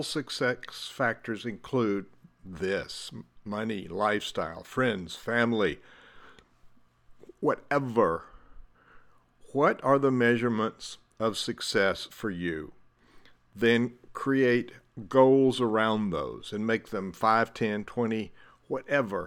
success factors include this money, lifestyle, friends, family, whatever. What are the measurements of success for you? Then create goals around those and make them 5, 10, 20, whatever.